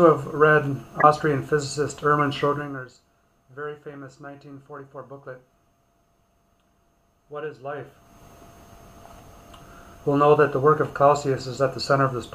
have read Austrian physicist Erwin Schrödinger's very famous 1944 booklet, What is Life? will know that the work of Clausius is at the center of this